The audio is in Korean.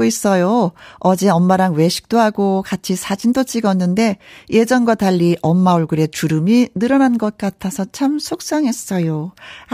있어요. 어제 엄마랑 외식도 하고 같이 사진도 찍었는데 예전과 달리 엄마 얼굴에 주름이 늘어난 것 같아서 참 속상했어요.